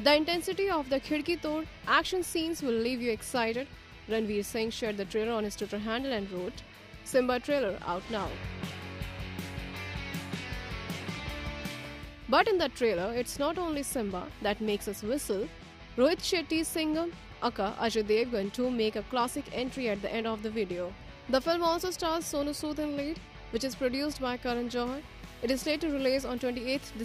The intensity of the Khidki Tor action scenes will leave you excited. Ranveer Singh shared the trailer on his Twitter handle and wrote, Simmba trailer out now. But in the trailer, it's not only Simmba that makes us whistle, Rohit Shetty's Singham aka Ajay Devgn too make a classic entry at the end of the video. The film also stars Sonu Sood in lead, which is produced by Karan Johar. It is slated to release on 28th